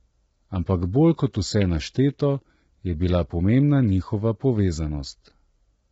Ampak bolj kot vse našteto, je bila pomembna njihova povezanost.